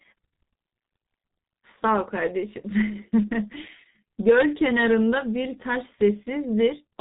Sağ ol kardeşim. Göl kenarında bir taş sessizdir,